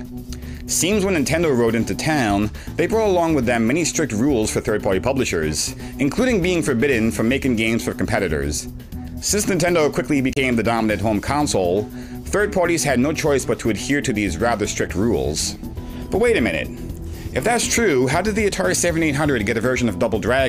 Seems when Nintendo rode into town, they brought along with them many strict rules for third party publishers, including being forbidden from making games for competitors. Since Nintendo quickly became the dominant home console, third parties had no choice but to adhere to these rather strict rules. But wait a minute. If that's true, how did the Atari 7800 get a version of Double